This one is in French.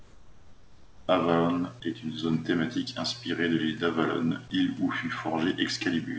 Avalon est une zone thématique inspirée de l'île d'Avalon, île où fût forgée Excalibur.